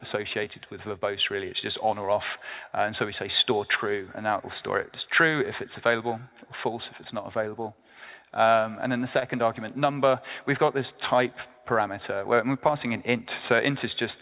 associated with verbose, really. It's just on or off. Uh, and so we say store true, and now it will store it as true if it's available, or false if it's not available. Um, and then the second argument, number, we've got this type parameter. we're passing an int. So int is just